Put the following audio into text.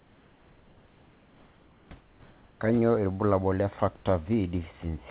Kanyio ibulabul le factor V deficiency.